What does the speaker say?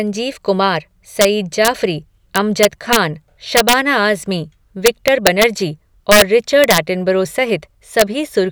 Sanjeev Kumar, Saeed Jaffrey, Amjad Khan, Shabana Azmi, Victor Banerjee और Richard Attenborough सहित सभी सुर्ख़ियों